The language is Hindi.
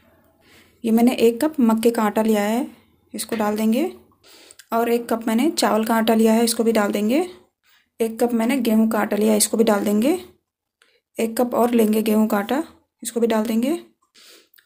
ये मैंने एक कप मक्के का आटा लिया है इसको डाल देंगे और एक कप मैंने चावल का आटा लिया है इसको भी डाल देंगे एक कप मैंने गेहूं का आटा लिया है इसको भी डाल देंगे एक कप और लेंगे गेहूं का आटा इसको भी डाल देंगे